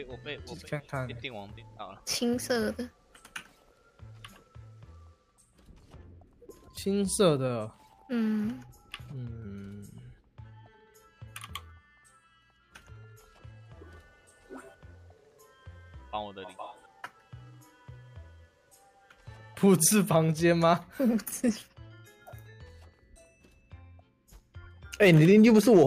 我被我被他定王定到了。青色的。青色的。嗯。嗯。帮我的李。布置房间吗？布置。哎，你邻居不是我